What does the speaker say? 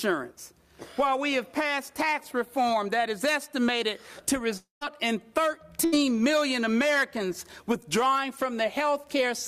insurance, while we have passed tax reform that is estimated to result in 13 million Americans withdrawing from the health care